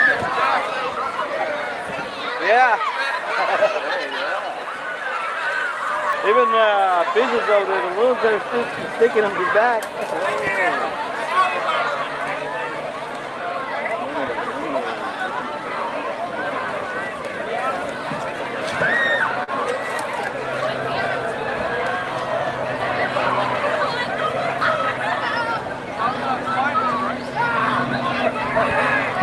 Even uh, business over there, the little bit are sticking on his back.